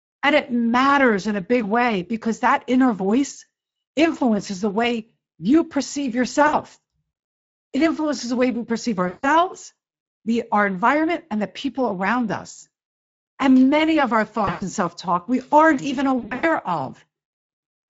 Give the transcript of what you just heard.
And it matters in a big way because that inner voice influences the way you perceive yourself. It influences the way we perceive ourselves, the, our environment, and the people around us. And many of our thoughts and self talk we aren't even aware of.